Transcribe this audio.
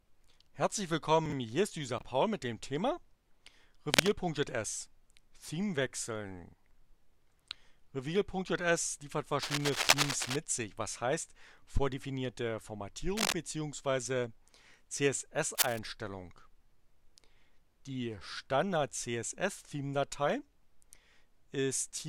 Herzlich willkommen, hier ist User Paul mit dem Thema Reveal.js Theme wechseln. Reveal.js liefert verschiedene Themes mit sich, was heißt vordefinierte Formatierung bzw. CSS-Einstellung. Die Standard-CSS-Theme-Datei ist